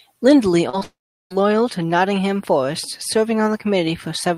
Lindley also loyal to Nottingham Forest, serving on the committee for several